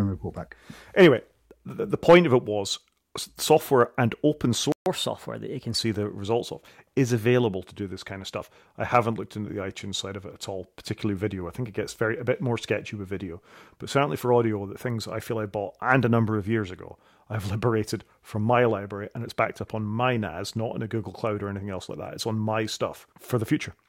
and report back. Anyway, the, the point of it was software and open source software that you can see the results of is available to do this kind of stuff. I haven't looked into the iTunes side of it at all, particularly video. I think it gets very a bit more sketchy with video, but certainly for audio, the things I feel I bought and a number of years ago, I've liberated from my library and it's backed up on my NAS, not in a Google Cloud or anything else like that. It's on my stuff for the future.